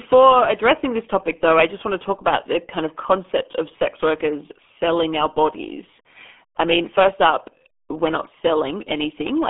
before addressing this topic, though, I just want to talk about the kind of concept of sex workers selling our bodies. I mean, first up, we're not selling anything, like,